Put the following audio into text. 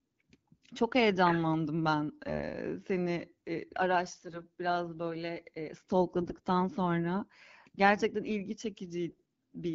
Çok heyecanlandım ben ee, seni e, araştırıp biraz böyle e, stalkladıktan sonra. Gerçekten ilgi çekici bir